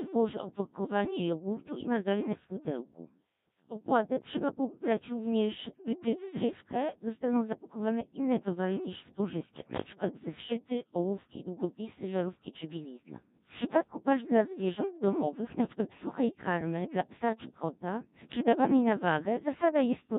włoży opakowanie jogurtu i margarynę w pudełku. Opłatę trzeba pobrać również, gdy w zrywkę zostaną zapakowane inne towary niż spożywcze, np. zeszyty, ołówki, długopisy, żarówki czy bielizna. W przypadku pasz dla zwierząt domowych, np. suchej karmy dla psa czy kota, sprzedawanej na wagę, zasada jest